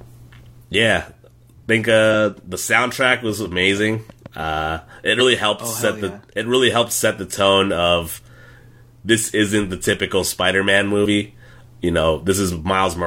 yeah, I think uh the soundtrack was amazing. Uh, it really helps oh, set yeah. the it really helps set the tone of this isn't the typical Spider-Man movie. You know, this is Miles